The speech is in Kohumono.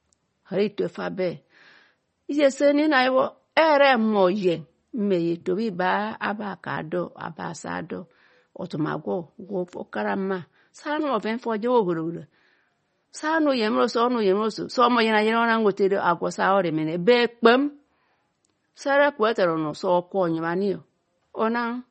Hara hitto afa be. Iyesene onai bho ehere ehumo yen ma eyen ero bha ibo abe akaodo abe aseodo othuma gwo gwe oku ara ma sa anawg bhoven fa oja bhaora haobhora sa onur yen bha roso so onur yen bharoso saa ahumo yen a yen onang hothere agwo sa a ohemene but kpam sara akubho athaar ọhọọ sa okwo onyi bhaani o onang